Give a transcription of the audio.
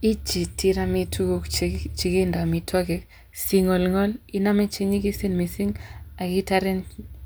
Ichit tiramit tuguk che kindo amitwogik si kingolngol, inamen che nyikisen missing ak itaren